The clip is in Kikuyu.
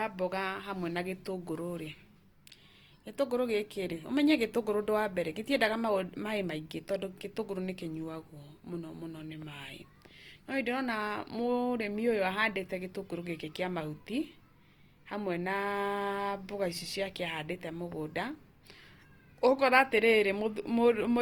mboga hamwe na gĩtũngũrũ rĩ, gĩtũngũrũ gĩkĩ rĩ, ũmenya gĩtũngũrũ ũndũ wambere gĩtiendaga maaĩ maingĩ, tondũ gĩtũngũrũ nĩ kĩnyuagwo mũno mũno nĩ maaĩ. No nĩndĩrona mũrĩmi ũyũ ahandĩte gĩtũngũrũ gĩkĩ kĩa mahuti, hamwe na mboga ici ciake ahandĩte mũgũnda, ũgakora atĩrĩrĩ,